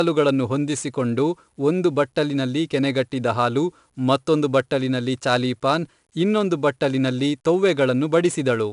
ಬಟ್ಟಲುಗಳನ್ನು ಹೊಂದಿಸಿ ಕೊಂಡು ಒಂದು ಬಟ್ಟಲಿನಲ್ಲಿ ಕೆನೆಗಟ್ಟಿದ ಹಾಲು ಮತ್ತೊಂದು ಬಟ್ಟಲಿನಲ್ಲಿ ಚಾಲೀಪಾನ್, ಇನ್ನೊಂದು ಬಟ್ಟಲಿನಲ್ಲಿ ತೊವ್ವೆಗಳನ್ನು ಬಡಿಸಿದಳು